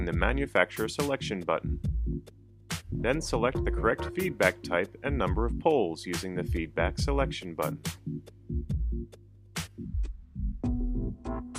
the Manufacturer Selection button. Then select the correct feedback type and number of poles using the Feedback Selection button.